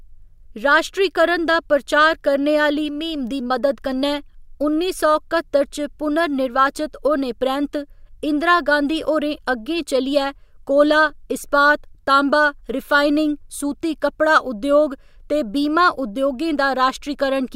राश्ट्रीकरण दा प्रचार करने आह्‌ली म्हीम दी मदद कन्नै उन्नी सौ कत्तर च पुनर्निर्वाचत होने परैंत्त इंदिरा गांधी होरें अग्गें चलियै कोला, इस्पात, ताँबा, रिफाइनिंग, सूती कप्पड़ा उद्योग ते बीमा उद्योगें दा राश्ट्रीकरण